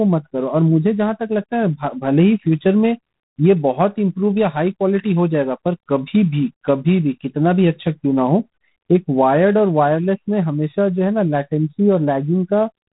वो मत करो और मुझे जहां तक लगता है भ- भले ही फ्यूचर में ये बहुत इंप्रूव या हाई क्वालिटी हो जाएगा पर कभी भी कभी भी कितना भी अच्छा क्यों ना हो एक वायर्ड और वायरलेस में हमेशा जो है ना लेटेंसी और लैगिंग का